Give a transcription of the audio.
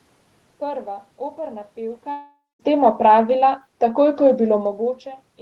Prva, operna pevka, tem opravila, takoj ko je bilo mogoče